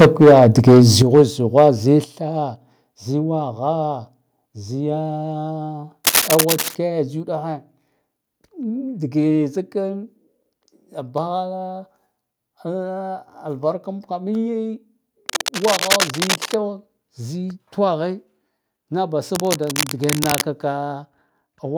tibka dge sighud zighwa zi tha zi wagha ziya a zhwechke dige zika an bakhala albarkamb yi wagha zi tho zi twaghe nabaha sobode naka ka